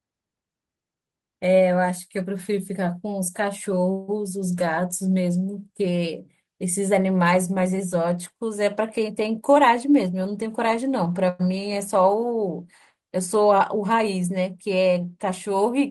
É, eu acho que eu prefiro ficar com os cachorros, os gatos mesmo, porque esses animais mais exóticos é para quem tem coragem mesmo. Eu não tenho coragem, não. Para mim é só o. Eu sou a- o raiz, né? Que é cachorro e